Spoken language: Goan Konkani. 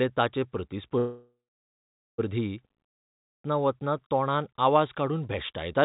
ताचें प्रतिस्पर्धी वतना तोंडान आवाज काडून भेश्टायतालें